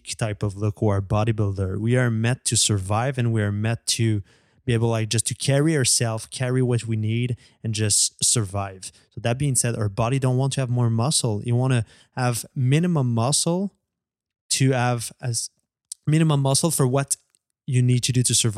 type of look or a bodybuilder. We are meant to survive, and we are meant to be able like just to carry ourselves, carry what we need, and just survive. So that being said, our body don't want to have more muscle. You want to have minimum muscle to have as minimum muscle for what you need to do to survive.